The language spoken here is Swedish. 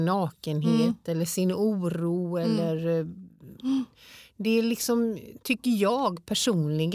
nakenhet mm. eller sin oro mm. eller eh, mm det liksom, tycker jag personligen